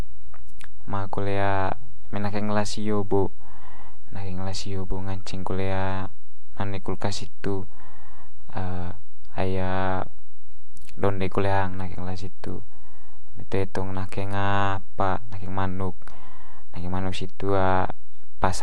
manga kole nakeng ela sio bo, nakeng ela sio nganceng kole na'a one kulkas hitu ai donde kole hang nakeng ela situ. Eme toe tong nakeng apa nakeng manuk, nakeng manuk situ pas